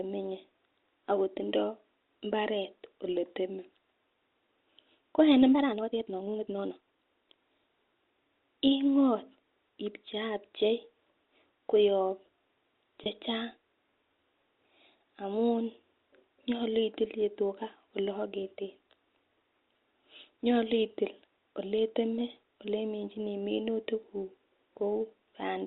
ilemenye ak kotindo imbaret ole teme koen imabaranotet nongunget nono ingot ipcheiapchei koyob chechang amun nyolu itulji tugaa oleoketen, nyolu itil ole iteme ole iminchinii minutik kuk kou pandek,